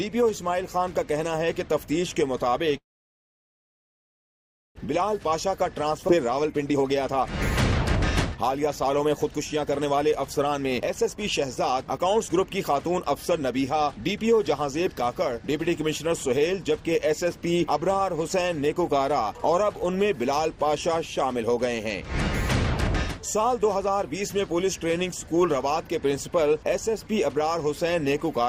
D P O Ismail Khan का कहना है की तफ्तीश के मुताबिक बिलाल पाशा का ट्रांसफर ऐसी रावलपिंडी हो गया था हालिया सालों में खुदकुशियाँ करने वाले अफसरान में S S P Shahzad accounts group की खातून अफसर Nabiha D P O Jahanzeb Kakar deputy commissioner Suhail जबकि S S P Abrar Hussain Nekokara और अब उनमें बिलाल पाशा शामिल हो गए हैं साल 2020 में पुलिस ट्रेनिंग स्कूल रवात के प्रिंसिपल एसएसपी अबरार हुसैन नेकुकारा